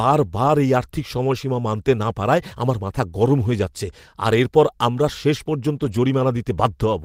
বারবার এই আর্থিক সময়সীমা মানতে না পারায় আমার মাথা গরম হয়ে যাচ্ছে আর এরপর আমরা শেষ পর্যন্ত জরিমানা দিতে বাধ্য হব!